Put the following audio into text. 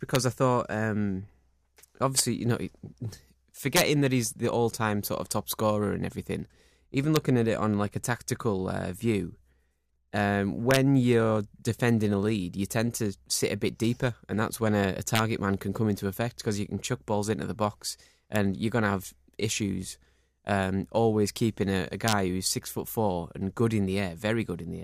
because I thought um, obviously you know forgetting that he's the all time sort of top scorer and everything, even looking at it on like a tactical uh, view, um, when you're defending a lead, you tend to sit a bit deeper, and that's when a, a target man can come into effect because you can chuck balls into the box and you're gonna have issues um, always keeping a, a, guy who's six foot four and good in the air, very good in the